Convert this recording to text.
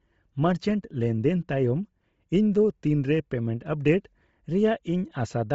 merchant ᱞᱮᱱᱫᱮᱱ ᱛᱟᱭᱚᱢ ᱤᱧ ᱫᱚ ᱛᱤᱱ ᱨᱮ ᱯᱮᱢᱮᱱᱴ ᱟᱯᱰᱮᱴ ᱨᱮᱭᱟᱜᱜᱤᱧ ᱟᱸᱥᱟ